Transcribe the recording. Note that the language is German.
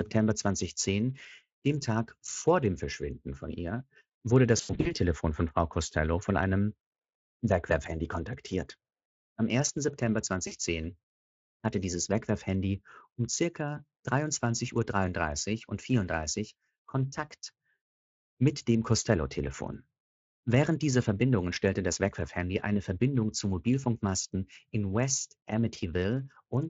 September 2010, dem Tag vor dem Verschwinden von ihr, wurde das Mobiltelefon von Frau Costello von einem Wegwerfhandy kontaktiert. Am 1. September 2010 hatte dieses Wegwerfhandy um circa 23.33 Uhr und 34 Kontakt mit dem Costello-Telefon. Während dieser Verbindungen stellte das Wegwerfhandy eine Verbindung zu Mobilfunkmasten in West Amityville und